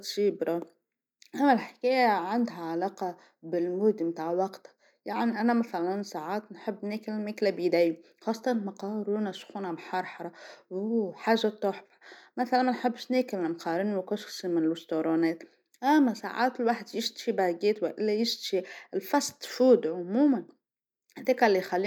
التطييب برا، الحكايه عندها علاقه بطبيعة متاع الوقت، يعني أنا مثلا ساعات نحب ناكل ماكله بيدي، خاصة ماقارونه سخونه محرحره حاجه تحفه، مثلا ما نحبش ناكل المقارن والكسكس من الريسطورونات، أما ساعات الواحد يشتهي رغيف وإلا يشتهي الأكل السريع عموما، هذاكا اللي يخليني